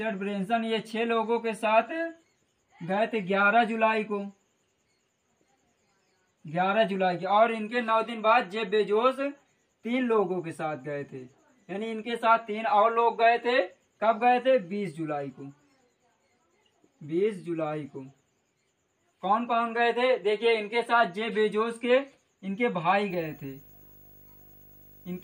Branson ये छह लोगों के साथ गए थे ग्यारह जुलाई को ग्यारह जुलाई के और इनके नौ दिन बाद जेब बेजोस तीन लोगों के साथ गए थे यानी इनके साथ तीन और लोग गए थे कब गए थे बीस जुलाई को बीस जुलाई को कौन कौन गए थे देखिए इनके साथ जे बेजोस के इनके भाई गए थे इनके